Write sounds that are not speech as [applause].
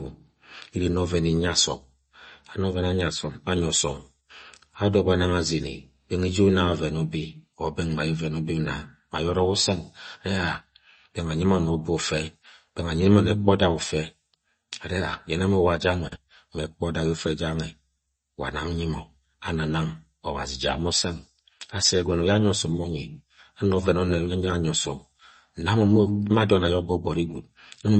gwu iri ina oven inyi asom ama oven anyi asọm anyi ọsom [noise] adobe nang azene beng eje uma yẹ ọven ubi or beng uma ye aven ubi uma ma ye orok usang-o-era beng anyi mọni uba ufe beng anyimoni ekpe oday ufe [noise] are da yene mọ uwa janwe wa ekpe udag ye ufe janwe wa name nyi mọ anang abazi ja mọ usang asi egono ye anyi osom onyi ama ọven onme anyi osom namo-mo-ma adom ayo gbogbori gwud, na mo